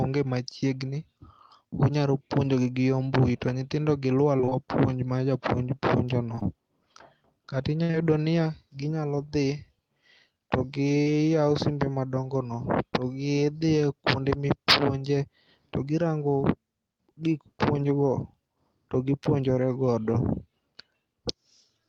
onge machiegni. Onyalo puonjogi gi yor mbui to nyithindogi luwo aluwa puonj ma japuonj puonjo no. Kata inyayudo niya ginyalo dhi to gi ywa simbe madongo no to gidhiye kuonde mipuonje to girango puonj gik go to gipuonjore godo.